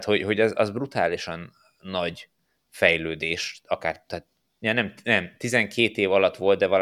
hogy, hogy az, az brutálisan nagy fejlődés, akár tehát ja, nem, nem, 12 év alatt volt, de valami